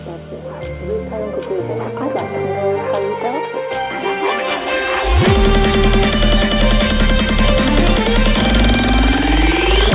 having I'd like to know how you